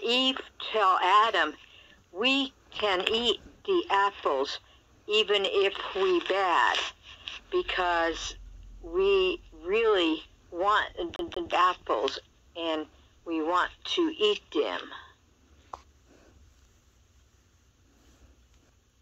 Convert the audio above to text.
Eve tell Adam, we can eat the apples even if we bad because we really want the apples and we want to eat them.